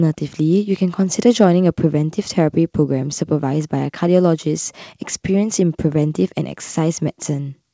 alternatively you can consider joining a preventive therapy programme supervised by a cardiologist experienced in preventive and exercise medicine